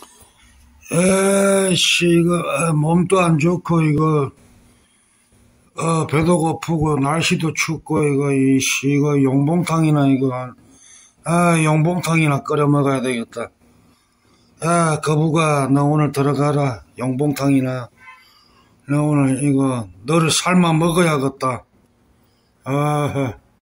에이씨 이거 아, 몸도 안 좋고 이거 어, 배도 고프고 날씨도 춥고 이거 이씨 이거 용봉탕이나 이거 아 용봉탕이나 끓여 먹어야 되겠다. 아 거부가 너 오늘 들어가라 용봉탕이나 너 오늘 이거 너를 삶아 먹어야겠다. 아.